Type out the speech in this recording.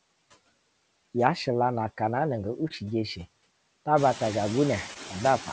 yashɛ aka nala nga wushije eshe ta zha ti bila nu dapa